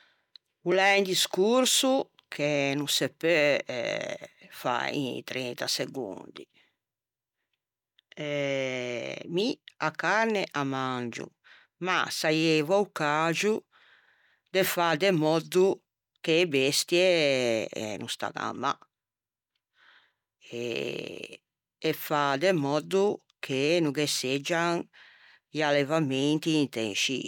o l'é un discorso ch'o no se peu fâ in trenta segondi. Mi a carne a mangio ma saieiva o caxo de fâ de mòddo che e bestie no staggan mâ e e fâ de mòddo che no ghe seggian i allevamenti intenscivi